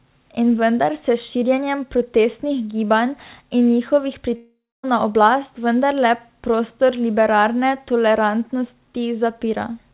In vendar se s širjenjem protestnih gibanj in njihovih na oblast vendarle prostor liberalne tolerantnosti zapira.